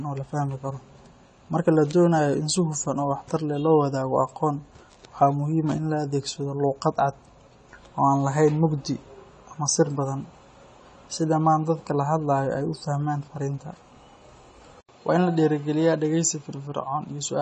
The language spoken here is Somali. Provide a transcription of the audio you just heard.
oo la fahmi karo. Marka la doonayo in si hufan oo waxtar leh loo wadaago aqoon, waxaa muhiim ah in la adeegsado luqad cad oo aan lahayn mugdi ama sir badan, si dhammaan dadka la hadlayo ay u fahmaan farriinta. Waa in la dhiirrigeliyaa dhegeysi firfircoon iyo su'aalo